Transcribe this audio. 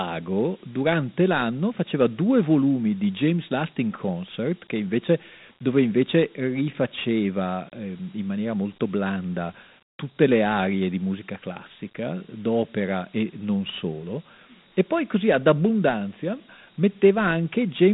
pago, durante l'anno faceva due volumi di James Last in concert invece, dove invece rifaceva eh, in maniera molto blanda tutte le arie di musica classica, d'opera e non solo, e poi così ad abbondanza metteva anche James